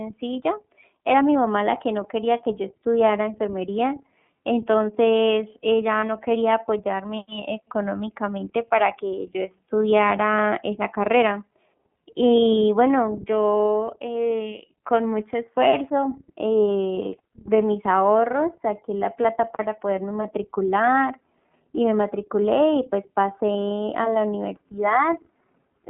sencilla. Era mi mamá la que no quería que yo estudiara enfermería, entonces ella no quería apoyarme económicamente para que yo estudiara esa carrera. Y bueno, yo eh, con mucho esfuerzo eh, de mis ahorros saqué la plata para poderme matricular y me matriculé y pues pasé a la universidad